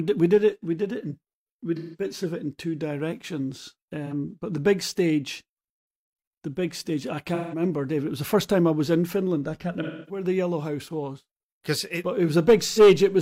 did, we did it. We did it in we bits of it in two directions. Um, but the big stage, the big stage, I can't remember, David. It was the first time I was in Finland. I can't the Yellow House was. Because it, but it was a big stage. It